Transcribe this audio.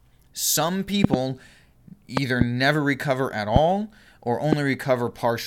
some people either never recover at all or only recover partially.